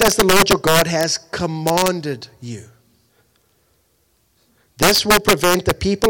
as the Lord your God has commanded you. This will prevent the people